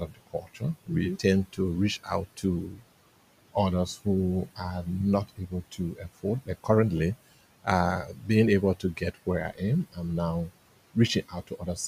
of the culture. Mm-hmm. We tend to reach out to others who are not able to afford. Like currently, uh, being able to get where I am, I'm now reaching out to other